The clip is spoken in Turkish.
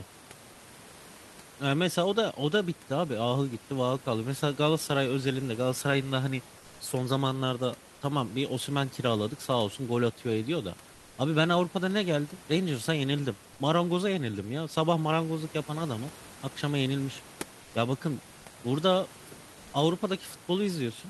E, mesela o da o da bitti abi. Ahı gitti, vahı kaldı. Mesela Galatasaray özelinde Galatasaray'ın da hani son zamanlarda tamam bir Osimhen kiraladık sağ olsun gol atıyor ediyor da. Abi ben Avrupa'da ne geldim? Rangers'a yenildim. Marangoz'a yenildim ya. Sabah marangozluk yapan adama akşama yenilmişim. Ya bakın burada Avrupa'daki futbolu izliyorsun.